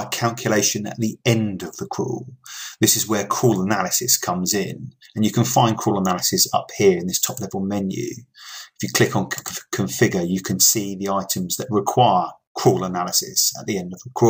calculation at the end of the crawl. This is where crawl analysis comes in. And you can find crawl analysis up here in this top level menu. If you click on configure, you can see the items that require crawl analysis at the end of the